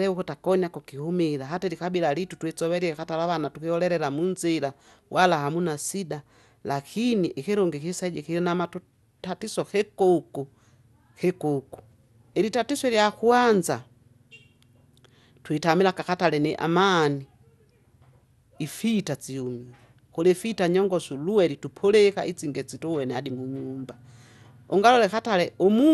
ukuti akoni ako kihumila hata ilikabila lyitu twisovelie katara avana tukiolelela munzira, wala hamuna sida, lakini ikilungi kisaje kilinamatu- tatizo kikuku kikuku. Ilitatoiso ilyakwanza, twitamila akakatre ni amani, ifita siumile, kulifita nyongosu lueli tupulika isinge situwene hadi munyumba, ungalole katare